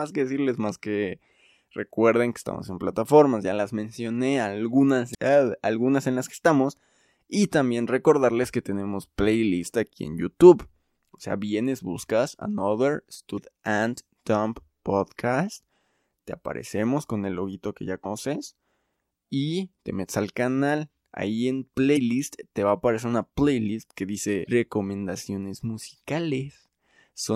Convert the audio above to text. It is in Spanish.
más que decirles más que Recuerden que estamos en plataformas, ya las mencioné, algunas eh, algunas en las que estamos. Y también recordarles que tenemos playlist aquí en YouTube. O sea, vienes, buscas Another Stupid and Dumb Podcast. Te aparecemos con el loguito que ya conoces. Y te metes al canal. Ahí en playlist te va a aparecer una playlist que dice recomendaciones musicales. Son